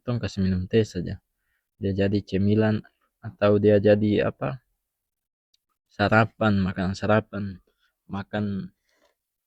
tong kase minum teh saja dia jadi cemilan atau dia jadi apa sarapan-makanan sarapan makan